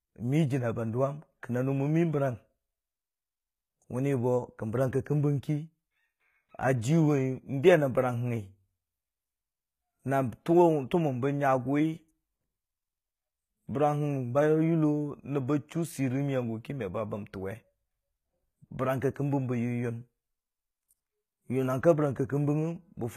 wii jɨnii a bandwam kə na nʊ mən mii bərang, mənni bo kən bərang ka kəmbang ki ajiwʊ n'diye rə bərang hən gə na tʊ mən bə nya gʊwi, bərang hə ba yʊlo na nəb ba chuu sɨrəmi agʊ ki, me ba bəmtʊwe, bərang ka kəmbəng bə yonyəng yonang ka bərang ka kəmbəngngə bə